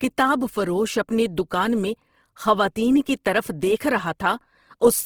کتاب فروش اپنی دکان میں خواتین کی طرف دیکھ رہا تھا اس سے